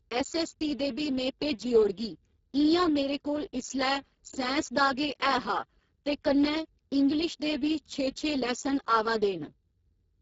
SST दे बी में भेजी ओड़गी इ'यां मेरे कोल इसलै साईंस दा गै ऐहा ते कन्नै इंग्लिश दे बी छे छे लैसन आवा दे न